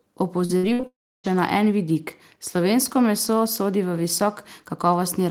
Opozoril še na en vidik: "Slovensko meso sodi v visok kakovostni